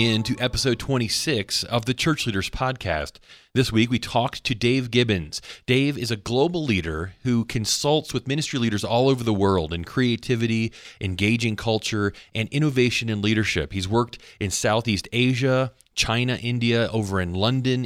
in to episode 26 of the Church Leaders Podcast. This week, we talked to Dave Gibbons. Dave is a global leader who consults with ministry leaders all over the world in creativity, engaging culture, and innovation in leadership. He's worked in Southeast Asia, China, India, over in London,